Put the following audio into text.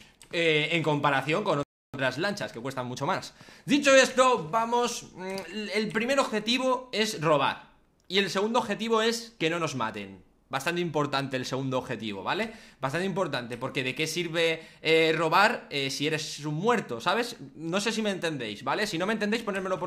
eh, en comparación con otras lanchas que cuestan mucho más Dicho esto, vamos, mm, el primer objetivo es robar Y el segundo objetivo es que no nos maten Bastante importante el segundo objetivo, ¿vale? Bastante importante, porque de qué sirve eh, robar eh, si eres un muerto, ¿sabes? No sé si me entendéis, ¿vale? Si no me entendéis, ponérmelo por